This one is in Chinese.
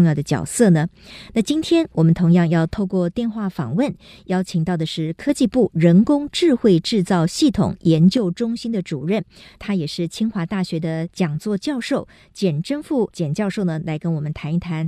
要的角色呢？那今天我们同样要透过电话访问，邀请到的是科技部人工智慧制造系统研究中心的主任，他也是清华大学的讲座教授简真富简教授呢，来跟我们谈一谈